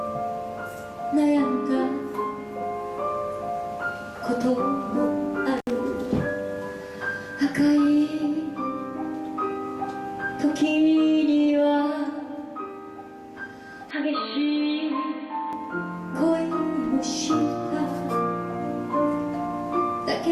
悩んだこともある赤い時には激しい恋もしただ